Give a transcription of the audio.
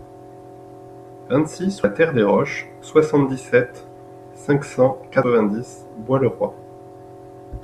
vingt-six la Terre des Roches, soixante-dix-sept, cinq cent quatre-vingt-dix, Bois-le-Roi